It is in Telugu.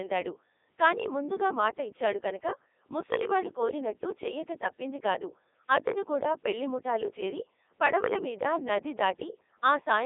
కాని ముందుగా మాట ఇచ్చాడు కనక ముసలివాడు కోరినట్టు చెయ్యక తప్పిందికాదు అతనుకూడా పెళ్ళిముఠాలో చేరి పడవల మీద నది దాటి ఆ